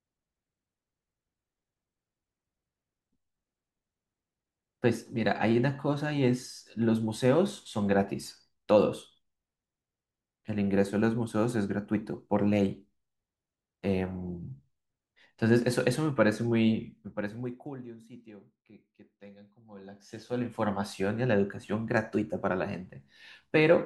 Pues mira, hay una cosa y es, los museos son gratis, todos. El ingreso a los museos es gratuito, por ley. Em, Entonces, eso, eso me parece muy, me parece muy cool de un sitio que, que tengan como el acceso a la información y a la educación gratuita para la gente. Pero